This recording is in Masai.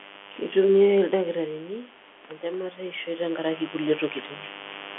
Keitumia ildakitarini entemata eishoi tenkaraki kulie tokitin.